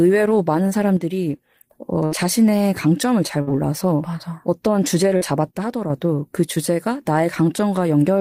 의외로 많은 사람들이 어, 자신의 강점을 잘 몰라서 맞아. 어떤 주제를 잡았다 하더라도 그 주제가 나의 강점과